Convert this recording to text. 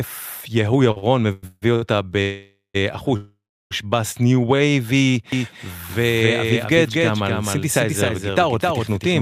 יהוא ירון מביא אותה באחוש בס ניו וייבי, ואביב גדג' גם על סינתסייזר וגיטרות ותכנותים, ורון בונקר